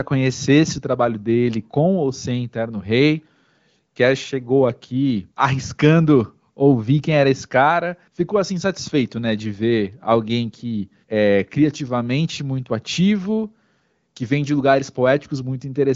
conhecer esse trabalho dele com ou sem Interno Rei, quer chegou aqui arriscando ouvir quem era esse cara, ficou assim satisfeito, né, de ver alguém que é criativamente muito ativo, que vem de lugares poéticos muito